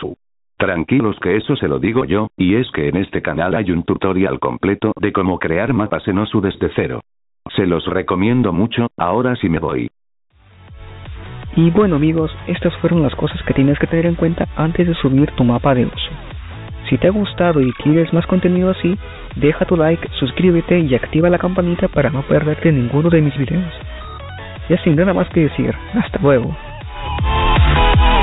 OSU. Tranquilos que eso se lo digo yo, y es que en este canal hay un tutorial completo de cómo crear mapas en OSU desde cero. Se los recomiendo mucho, ahora sí me voy. Y bueno amigos, estas fueron las cosas que tienes que tener en cuenta antes de subir tu mapa de uso. Si te ha gustado y quieres más contenido así, deja tu like, suscríbete y activa la campanita para no perderte ninguno de mis videos. Y sin nada más que decir, hasta luego.